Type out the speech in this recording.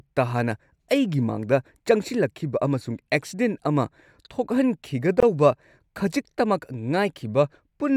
ꯇꯍꯥ-ꯇꯍꯥꯅ ꯑꯩꯒꯤ ꯃꯥꯡꯗ ꯆꯪꯁꯤꯜꯂꯛꯈꯤꯕ ꯑꯃꯁꯨꯡ ꯑꯦꯛꯁꯤꯗꯦꯟꯠ ꯑꯃ ꯊꯣꯛꯍꯟꯈꯤꯒꯗꯧꯕ ꯈꯖꯤꯛꯇꯃꯛ ꯉꯥꯏꯈꯤꯕ ꯄꯨꯟꯅ